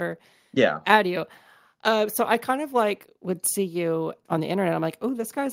Yeah. Add you. Uh, so I kind of like would see you on the internet. I'm like, oh, this guy's